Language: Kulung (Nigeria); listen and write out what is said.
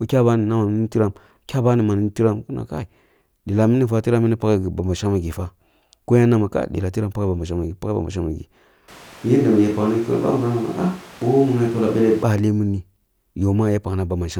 boh kya bani nama ni tiram kya bani nama ni tiram kya bani nama ni tiram kina kaī lelah minifa paghe ba shangme gida koyen ya nama kai! Lelah tiram mini fa eh paghe ba ma shengmeh gi paghe ba ma shengmeh gi. Niyanda nima pakni ki babirim nama kaih bi nama who munoh ya tolla bellah bali mini yira pakna ba ma